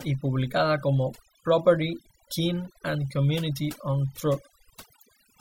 y publicada como "Property, Kin, and Community on Truk".